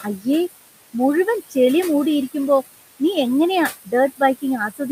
അയ്യേ. മുഴുവൻ ചെളി മൂടിയിരിക്കുമ്പോ നീ എങ്ങനെയാ ഡർട്ട് ബൈക്കിംഗ് ആസ്വദിക്കുന്നെ?